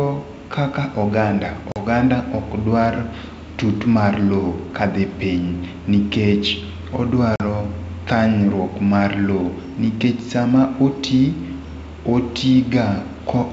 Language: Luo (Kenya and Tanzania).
kaka oganda, oganda ok dwa tut mar loo kadhi piny nikech odwaro thanyruok mar loo nikech sa ma oti, oti ga ko